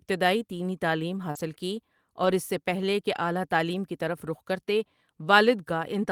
ابتدائی دینی تعلیم حاصل کی اور اس سے پہلے کہ اعلیٰ تعلیم کی طرف رخ کرتے والد کا